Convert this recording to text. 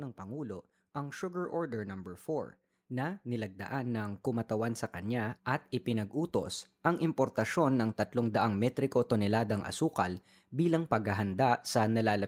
ng Pangulo ang Sugar Order No. 4 na nilagdaan ng kumatawan sa kanya at ipinag-utos ang importasyon ng 300 metriko toneladang asukal bilang paghahanda sa nalalapit